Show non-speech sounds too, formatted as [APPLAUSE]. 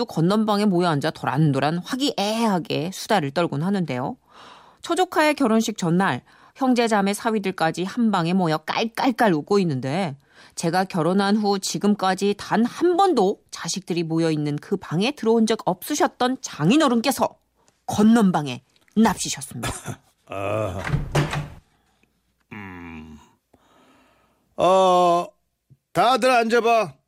건넌방에 모여 앉아 도란도란 화기애애하게 수다를 떨곤 하는데요. 처조카의 결혼식 전날 형제 자매 사위들까지 한 방에 모여 깔깔깔 웃고 있는데 제가 결혼한 후 지금까지 단 한 번도 자식들이 모여 있는 그 방에 들어온 적 없으셨던 장인어른께서 건넌방에 납치셨습니다 [LAUGHS] 아, 다들 앉아봐.